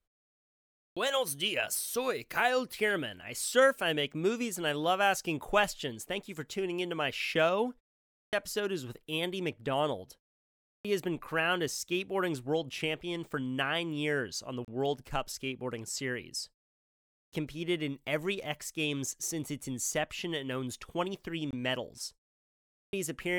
Buenos dias. Soy Kyle Thiermann. I surf, I make movies, and I love asking questions. Thank you for tuning into my show. episode is with Andy Macdonald. Andy has been crowned as skateboarding's world champion for nine years on the World Cup Skateboarding Series. He competed in every X Games since its inception and owns 23 medals. Andy's